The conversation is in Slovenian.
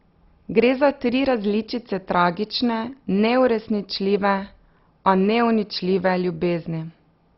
Gre za tri različice tragične, neuresničljive, a neuničljive ljubezni.